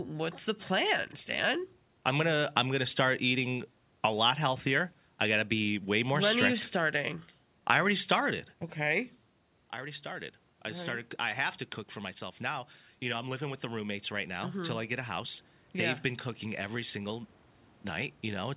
What's the plan, Stan? I'm gonna I'm gonna start eating a lot healthier. I gotta be way more when strict. When are you starting? I already started. Okay. I already started. I started. I have to cook for myself now. You know, I'm living with the roommates right now mm-hmm. till I get a house. They've yeah. been cooking every single night. You know, it's been